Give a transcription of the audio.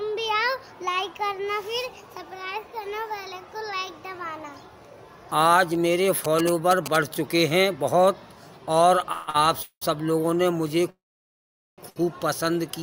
भी आओ लाइक करना फिर सरप्राइज करना आज मेरे फॉलोवर बढ़ चुके हैं बहुत और आप सब लोगों ने मुझे खूब पसंद